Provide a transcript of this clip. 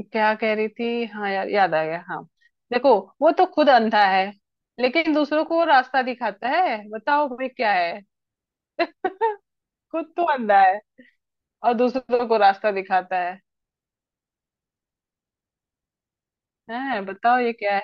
क्या कह रही थी हाँ यार याद आ गया हाँ देखो वो तो खुद अंधा है लेकिन दूसरों को रास्ता दिखाता है बताओ भाई क्या है खुद तो अंधा है और दूसरों को रास्ता दिखाता है हैं बताओ ये क्या